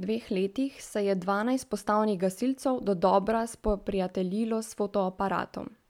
dveh letih se je dvanajst postavnih gasilcev dodobra spoprijateljilo s fotoaparatom.